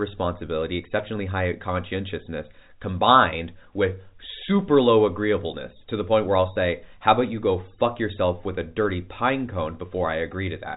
responsibility, exceptionally high conscientiousness, combined with super low agreeableness to the point where I'll say, How about you go fuck yourself with a dirty pine cone before I agree to that?